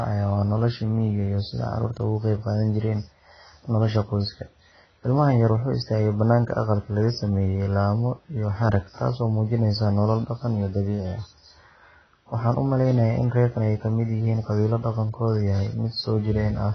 dhacaya waa noloshii miyiga iyo sida carruurtu uga qayb qaadan jireen nolosha qoyska. Ilmahan yar wuxuu istaagay banaanka aqal laga sameeyay laamo iyo harag, taas oo muujinaysa nolol dhaqan iyo dabiici ah. Waxaan u malaynayaa in reerkan ay ka mid yihiin qabiilo dhaqankoodu yahay mid soo jireen ah